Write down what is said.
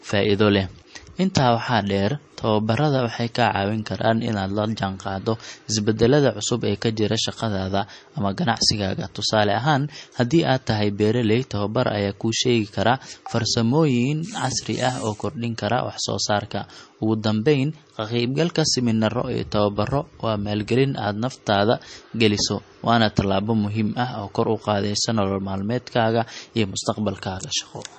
faa’iido leh. Intaa waxaa dheer, tababarada waxay kaa caawin karaan inaad la jaanqaaddo isbeddellada cusub ee ka jira shaqadaada ama ganacsigaaga. Tusaale ahaan, haddii aad tahay beeraley, tababar ayaa kuu sheegi kara farsamooyin casri ah oo kordhin kara waxsoosaarka. Ugu dambayn, ka qaybgalka siminaaro iyo tababaro waa maalgelin aad naftaada gelinayso, waana talaabo muhiim ah oo kor u qaadaysa nolol maalmeedkaaga iyo mustaqbalkaaga shaqo.